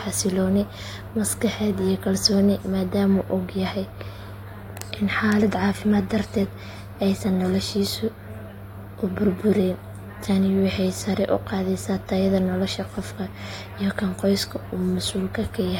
xasilooni maskaxeed iyo kalsooni maadaama uu ogyahay in xaalad caafimaad darteed aysan noloshiisu u burburayn. Tani waxay sare u qaadaysaa tayada nolosha qofka iyo kan qoyska uu masuulka ka